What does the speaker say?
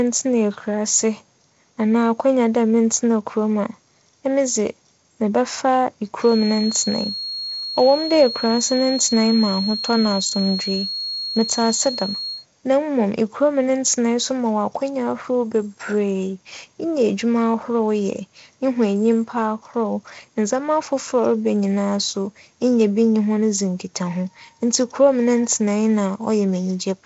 mentsena ekurase anaa akwanya dɛ mentsena kurow mu a, emi dze mebɛfa kurow mu ne ntsenae. ͻwͻ mu dɛ ekurase ne ntsenae ma ahotͻ na asomdwee, metse ase dɛm na mbom kurow mu ne ntsenae so ma wo akwanya ahorow beberee. Enya edwuma ahorow yɛ, ehu enyimpa ahorow, ndzɛmba afofor a ͻreba nyinaa so enya bi nye hͻn dzi nkitaho. Ntsi kurow mu n'asetsena na ͻyɛ me enyigye